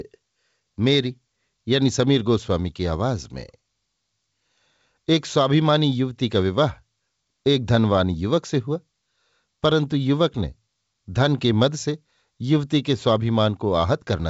मेरी यानी समीर गोस्वामी की आवाज में एक स्वाभिमानी युवती का विवाह एक धनवान युवक से हुआ परंतु युवक ने धन के मद से युवती के स्वाभिमान को आहत करना